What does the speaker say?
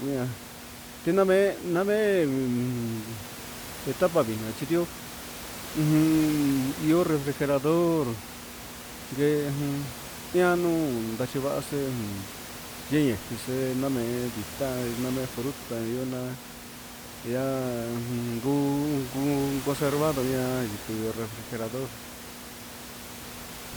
ndia tina mee gia etapa vina chi ndioo io refrigerador guee ia nuun nachi vaha sɨɨn yehin sii na mee ndita namee fruta ia guu conservado ñian refrigerador